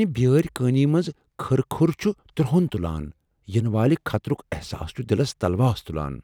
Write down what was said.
بیٲرۍ كٲنی منز كھٕر كھٕر چُھ ترہرُن تُلان ، ینہ والہ خطرُک احساس چھُ دلس تلواس تُلان۔